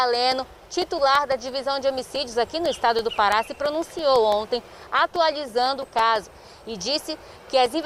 Galeno titular da divisão de homicídios aqui no estado do Pará, se pronunciou ontem, atualizando o caso e disse que as